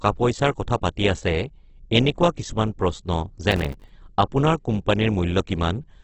টকা-পইছাৰ কথা পাতি আছে, এনেকুৱা কিছুমান প্ৰশ্ন যেনে, "অপোনাৰ কোম্পানীৰ মূল্য কিমান?",